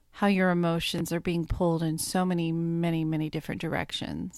how your emotions are being pulled in so many, many, many different directions.